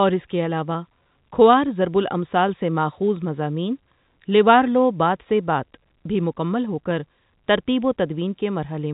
اور اس کے علاوہ کھوار ضرب الامثال سے ماخوذ مضامین لوارلو بات سے بات، بھی مکمل ہوکر ترتیب وتدوین کے مرحلے